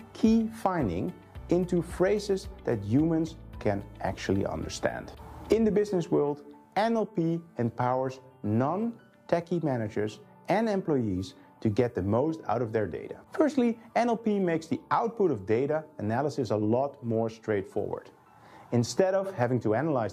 key finding into phrases that humans can actually understand. In the business world, NLP empowers non-techie managers and employees to get the most out of their data. Firstly, NLP makes the output of data analysis a lot more straightforward instead of having to analyze